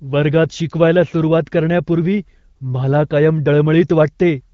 वर्गात शिकवायला सुरूवात करण्यापूर्वी मला कायम डळमळीत वाटते.